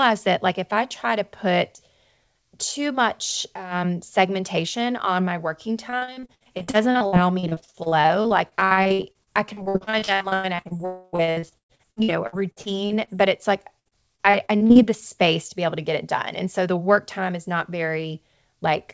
realized that like if I try to put too much um, segmentation on my working time, it doesn't allow me to flow. Like I, I can work on a deadline, I can with, you know, a routine, but it's like I, I need the space to be able to get it done. And so the work time is not very like